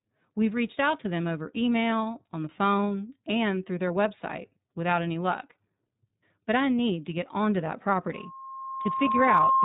We've reached out to them over email, on the phone, and through their website without any luck. But I need to get onto that property to figure out